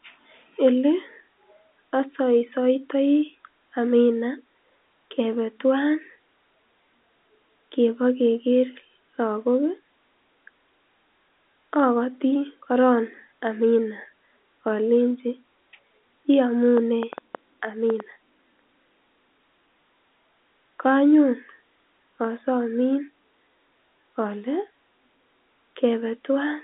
Ele asoitoitoi Amina kebe tuwab ibokeker lagok ii, akoti korong Amina alenji iyomunee Amina kanyon asomin ale kebee tuwan